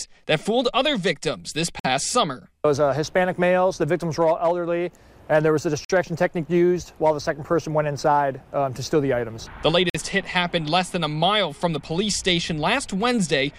that fooled other victims this past summer. It was uh, Hispanic males. The victims were all elderly. And there was a distraction technique used while the second person went inside um, to steal the items. The latest hit happened less than a mile from the police station last Wednesday